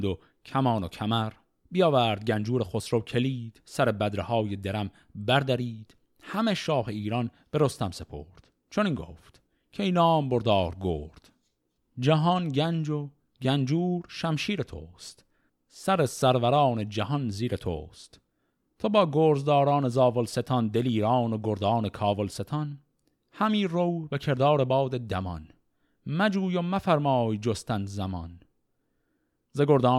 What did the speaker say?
و کمان و کمر بیاورد گنجور خسرو کلید سر بدرهای درم بردرید همه شاه ایران به رستم سپرد چون این گفت که این نام بردار گرد جهان گنج و گنجور شمشیر توست سر سروران جهان زیر توست تو با گرزداران زاول ستان دلیران و گردان کاول ستان همی رو و کردار باد دمان مجوی و مفرمای جستن زمان ز گردان